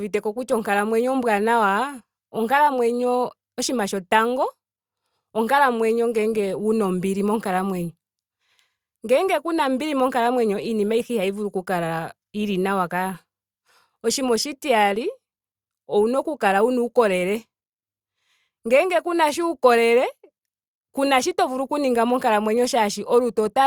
nduuvite kutya onkalamwenyo ombwaanawa. onkalamwenyo. oshinima shotango. onkalamwenyo ngele wuna ombili monkalamwenyo. Ngele kuna ombili monkalamwenyo. iinima ayihe ihayi vulu oku kala yili nawa kaa. Oshinima oshitiyali owuna oku kala wuna uukolele. Ngele kunasha uukolele. kuna sho to vulu oku ninga monkalamwenyo shaashi olutu otalu